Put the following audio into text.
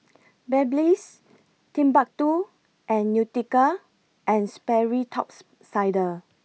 Babyliss Timbuk two and Nautica and Sperry Tops Sider